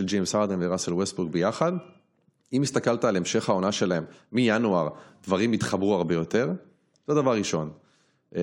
ג'יימס הרדן וראסל ווסטבורג ביחד, אם הסתכלת על המשך העונה שלהם מינואר, דברים התחברו הרבה יותר, זה דבר ראשון.